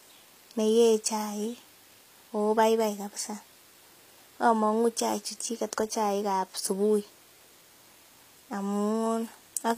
neyee chaik ako baibai kabisa among'u chaik chuchiket ko chaik ab subui amun